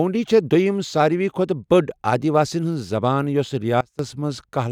گونٛڈی چھےٚ دویِم سارِوٕے کھۄتہٕ بٔڑآدِوٲسِین ہِنٛز زَبان، یۄسہٕ رِیاستس منٛز کاہَ